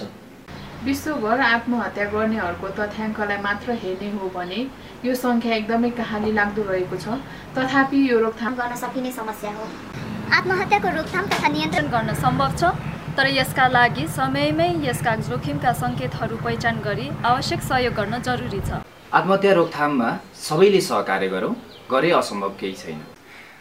विश्वभर आत्महत्या गर्नेहरूको तथ्याङ्कलाई मात्र हेर्ने हो भने यो सङ्ख्या एकदमै कहानी लाग्दो रहेको छ तथापि यो रोकथाम गर्न सकिने समस्या हो आत्महत्याको रोकथाम तथा नियन्त्रण गर्न सम्भव छ तर यसका लागि समयमै यसका जोखिमका सङ्केतहरू पहिचान गरी आवश्यक सहयोग गर्न जरुरी छ आत्महत्या रोकथाममा सबैले सहकार्य गरौँ गरे असम्भव केही छैन